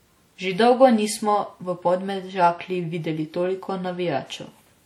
Že dolgo nismo v Podmežakli videli toliko navijačev.